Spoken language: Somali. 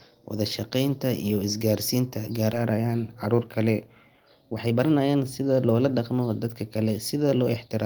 wada shaqaynta iyo isgaarsiinta, gaar ciyaarayaan carruur kale. Waxay baranayaan sida loola dhaqmo dadka kale, sida loo ixtiraamo